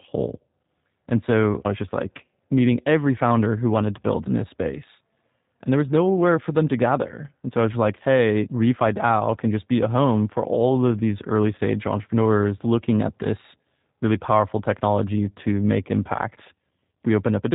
whole. And so I was just like meeting every founder who wanted to build in this space. And there was nowhere for them to gather. And so I was just like, hey, ReFi DAO can just be a home for all of these early stage entrepreneurs looking at this really powerful technology to make impact. We opened up a